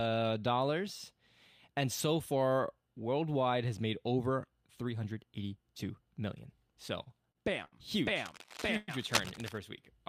uh, dollars, and so far worldwide has made over three hundred eighty-two million. So bam, huge, bam, bam. huge return in the first week